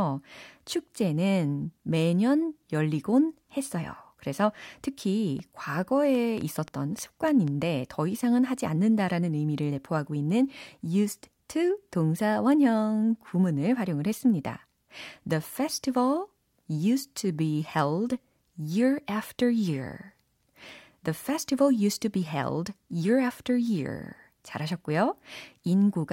축제는 매년 열리곤 했어요. 그래서 특히 과거에 있었던 습관인데 더 이상은 하지 않는다라는 의미를 내포하고 있는 used to 동사 원형 구문을 활용을 했습니다. The festival used to be held year after year. The festival used to be held year after year. 잘하셨고요. 인구가